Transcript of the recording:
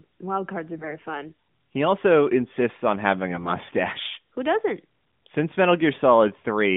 Wild cards are very fun. He also insists on having a mustache. Who doesn't? Since Metal Gear Solid 3,